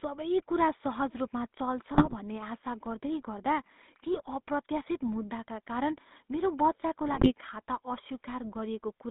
सबै कुरा सहज रूपमा चल्छ भन्ने आशा गर्दैगर्दा, केही अप्रत्याशित मुद्दाका कारण मेरो बच्चाको लागि खाता अस्वीकार गरिएको